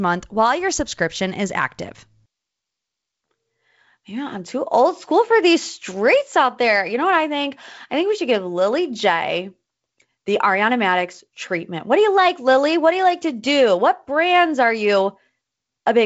month while your subscription is active. Yeah, I'm too old school for these streets out there. You know what I think? I think we should give Lilly Jay the Ariana Madix treatment. What do you like, Lily? What do you like to do? What brands are you a big